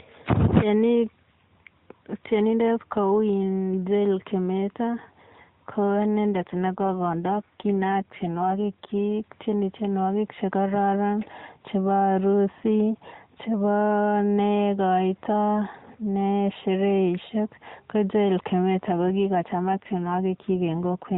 Tyenindet kou um Joel Kimeto, ko inendet ne kokondo kinaat tyenwokikchik ityeni tyenwokik che kororon chebo harusi, chebo ne koito, ne shereishek, ko Joel Kimeto ko kikochamak tyenwokichik eng kokwenyun